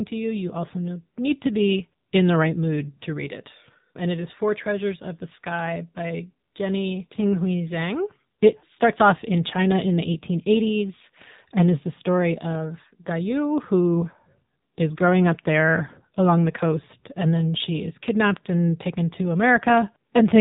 to you, you also need to be in the right mood to read it and it is Four Treasures of the Sky by Jenny Tinghui Zhang. It starts off in China in the 1880s and is the story of Dayu, who is growing up there along the coast, and then she is kidnapped and taken to America, and